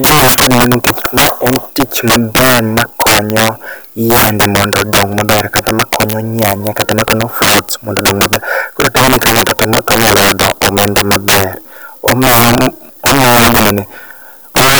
Tijni ni kod nengo nikech ma en tich maber makonyo yiende mondo odong maber kata makonyo nyanya kata makonyo fruits mondo odong maber. Koro tijni ka ng'ato timo to onyalo yudo omenda maber. Omiyo omiyo ginene,